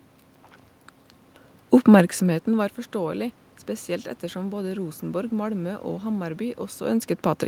Oppmerksomheten var forståelig, spesielt ettersom både Rosenborg, Malmö og Hammarby også ønsket